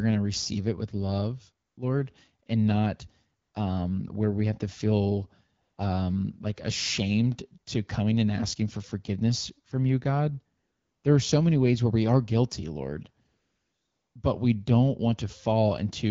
going to receive it with love, Lord, and not um, where we have to feel um, like ashamed to coming and asking for forgiveness from you, God. There are so many ways where we are guilty, Lord, but we don't want to fall into